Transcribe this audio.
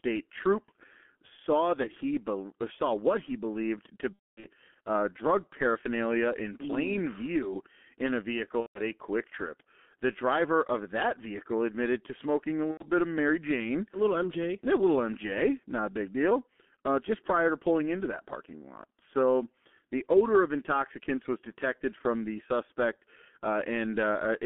state troop saw that he be- saw what he believed to be uh, drug paraphernalia in plain Oof. view in a vehicle a Kwik Trip. The driver of that vehicle admitted to smoking a bit of Mary Jane, a little MJ, a little MJ, not a big deal, uh, just prior to pulling into that parking lot. So the odor of intoxicants was detected from the suspect, uh, and uh,